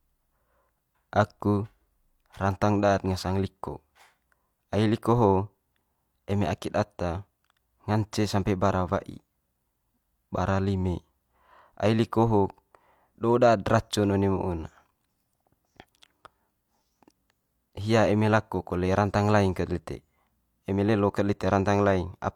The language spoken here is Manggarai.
aku rantang daat ngasang liko, ai liko eme akit ata ngance sampe bara wai bara lime. Ai liko ho do daat racun one mu'un hia eme lako kole rantang laing kat lite eme lelo kat lite rantang laing